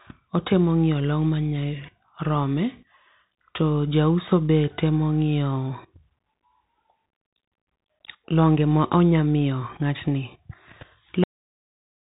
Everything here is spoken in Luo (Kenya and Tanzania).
Otemo ng'io long' manyarome. To jauso be temo ng'iyo longe ma onya miyo ng'atni.